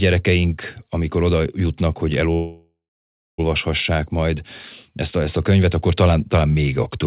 kisgyerekeink, amikor oda jutnak, hogy elolvashassák majd ezt a, ezt a könyvet, akkor talán, talán még